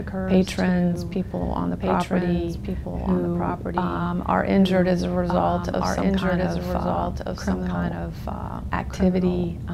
occurs to patrons, people on the property who um, are injured as a result of some kind of uh, criminal